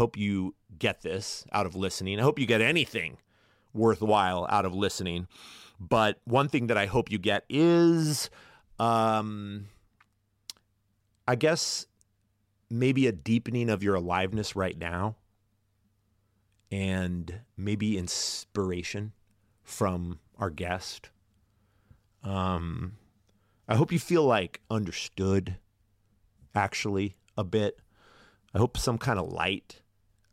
hope you get this out of listening. I hope you get anything worthwhile out of listening. But one thing that I hope you get is, um, I guess, maybe a deepening of your aliveness right now and maybe inspiration from our guest. Um, I hope you feel like understood, actually, a bit. I hope some kind of light